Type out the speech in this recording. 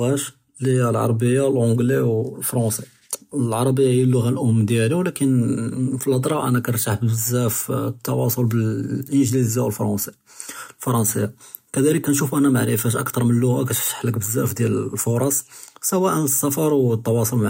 לִי הִי אֶלְעַרַבִיָה וְלִאַנְגְּלִי וְלַפְרַנְסִי, אֶלְעַרַבִיָה הִי אֶלְלּוּגָה אֶלְאֻם דִּיַאלִי וְלָקִין פִּי אֶלְהְדְרָה כַּנְרְתַח בְּלְבְּזַאף, תִּתְוַאסַל בְּאַלְאַנְגְּלִיזִי וּפִי אֶלְפְרַנְסִי. כַּדְלִיק כַּנְשּׁוּף בִּלִי מַעְרִפַּה אְכְתַר מִן לּוּגַה קַתְפַתַּחְלֶק בְּזַאף דִּיַאל אֶלְפֻרְס, סְוָא אֶלְסַفַר וּתִתְוַאסַל מַעַ